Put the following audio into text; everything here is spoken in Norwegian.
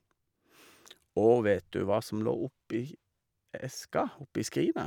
Og vet du hva som lå oppi ki eska oppi skrinet?